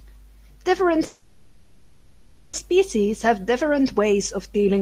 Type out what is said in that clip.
Different species have different ways of dealing